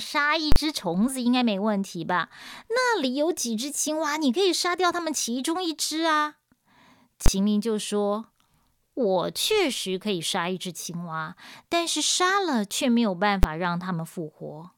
杀一只虫子应该没问题吧？那里有几只青蛙，你可以杀掉它们其中一只啊！”秦明就说：“我确实可以杀一只青蛙，但是杀了却没有办法让他们复活，